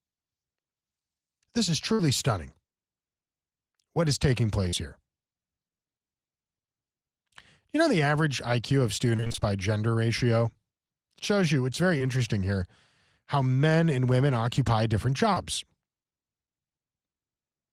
This is truly stunning. What is taking place here? You know the average IQ of students by gender ratio? It shows you it's very interesting here how men and women occupy different jobs.